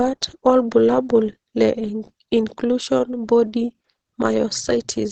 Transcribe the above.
wobulabul le inclusion body myositis?